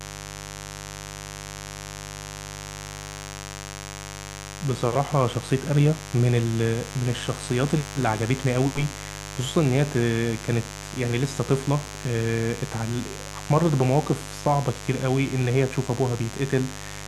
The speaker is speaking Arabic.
بصراحة شخصية أريا من ال... من الشخصيات اللي عجبتني قوي خصوصا إن هي ت... كانت يعني لسه طفلة آه، اتعل... مرت بمواقف صعبة كتير قوي إن هي تشوف أبوها بيتقتل